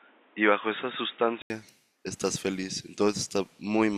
y bajo esa sustancia estás feliz, entonces está muy